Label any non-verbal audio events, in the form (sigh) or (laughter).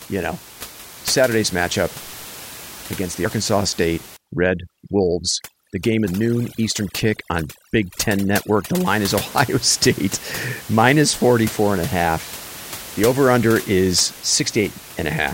you know Saturday's matchup against the Arkansas State Red Wolves. The game noon Eastern kick on Big Ten Network. The line is (laughs) Ohio State minus 44 and a half. The over under is 68 and a half.